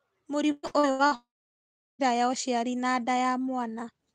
Mũrimũ ũyũ wahota njĩra ya ũciari na nda ya mwana